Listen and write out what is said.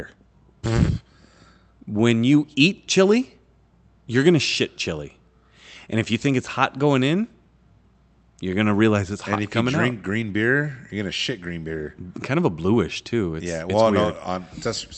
when you eat chili, you're going to shit chili. And if you think it's hot going in, you're going to realize it's hot and if coming you drink out. green beer, you're going to shit green beer. Kind of a bluish, too. It's, yeah, well, no, on, especially